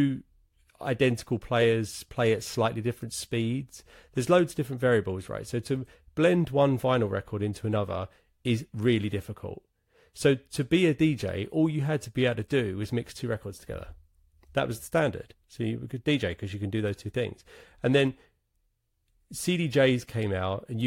identical players play at slightly different speeds. There's loads of different variables, right? So to blend one vinyl record into another is really difficult. So to be a DJ, all you had to be able to do was mix two records together. That was the standard. So you could DJ because you can do those two things. And then CDJs came out and